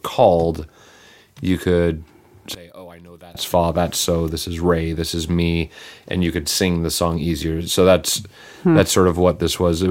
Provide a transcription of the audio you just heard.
called. You could say, "Oh, I know that's fa, that's so, this is re, this is me," and you could sing the song easier. So that's hmm. that's sort of what this was.